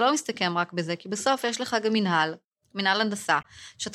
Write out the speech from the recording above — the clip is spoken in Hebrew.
לא מסתכם רק בזה, כי בסוף יש לך גם מנהל, מנהל הנדסה, שאתה